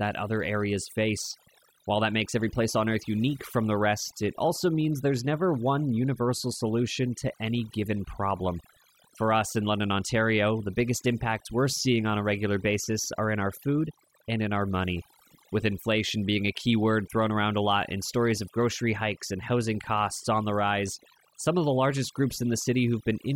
that other areas face. While that makes every place on Earth unique from the rest, it also means there's never one universal solution to any given problem. For us in London, Ontario, the biggest impacts we're seeing on a regular basis are in our food and in our money with inflation being a key word thrown around a lot in stories of grocery hikes and housing costs on the rise. Some of the largest groups in the city who've been